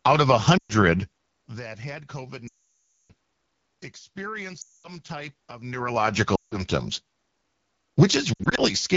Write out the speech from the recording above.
out of a hundred that had COVID experienced some type of neurological symptoms, which is really